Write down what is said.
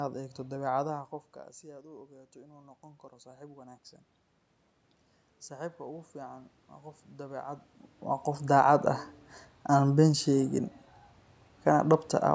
aad eegto dabeecadaha qofka si aad u ogaato in uu noqon karo saaxiib wanaagsan. Saaxiibka ugu fiican waa qof daacad ah, aan been sheegin, kana dhabta ah